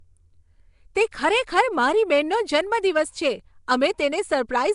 તે ખરેખર મારી બહેનનો જન્મદિવસ છે. અમે તેને સરપ્રાઈઝ